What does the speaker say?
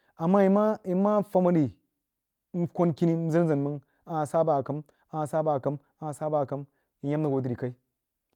A mah yi mah yi mah fahm a rí nkwan kini nzən- zən mang a hah sah bah kəm a hah sah bah kəm ahah sah bah kəm yi yam rig hoo dri kai